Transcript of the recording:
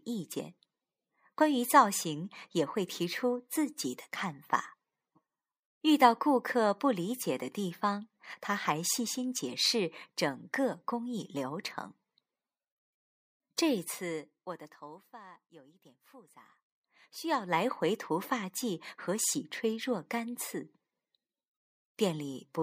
意见，关于造型也会提出自己的看法。遇到顾客不理解的地方，他还细心解释整个工艺流程。这次我的头发有一点复杂，需要来回涂发剂和洗吹若干次。店里不